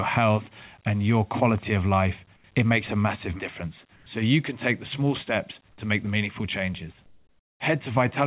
health and your quality of life, it makes a massive difference. So you can take the small steps to make the meaningful changes. Head to